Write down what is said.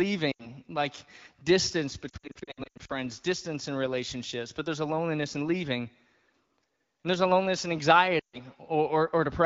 leaving, like distance between family and friends, distance in relationships, but there's a loneliness in leaving. And there's a loneliness and anxiety or, or, or